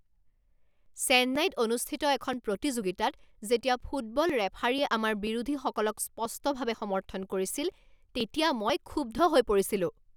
চেন্নাইত অনুষ্ঠিত এখন প্ৰতিযোগিতাত যেতিয়া ফুটবল ৰেফাৰীয়ে আমাৰ বিৰোধীসকলক স্পষ্টভাৱে সমৰ্থন কৰিছিল তেতিয়া মই ক্ষুব্ধ হৈ পৰিছিলোঁ।